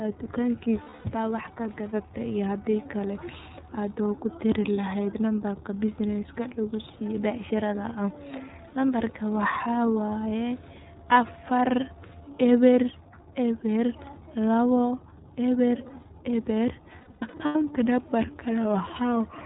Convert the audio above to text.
aad dukankisa hadad wax kaqadate iyo hadi kale aad ugu diri lehed nambarka bussinesska ee lagu siye ee becsharada ah ,nambarka maxa waye afar eber eber lawo eber eber accountka nambarka waxa